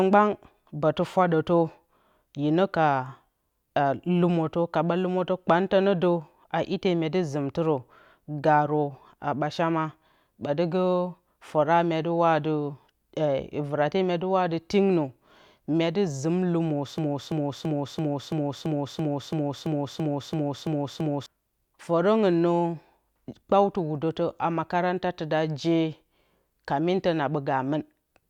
mgban bǝtɨ fwadǝtǝ hine ka lumǝtɨ kpan tǝ nedǝ a ite myadɨ zɨmtɨrǝ gaarǝ a ɓashama ɓotigǝ fara ne duwadu e vɨrate mya duwadu atɨ tingnǝ myedɨ zɨm lǝmǝsǝ fǝrǝngɨn nǝ kpǝutɨ wudo ta a makaranta jee kamin tɨna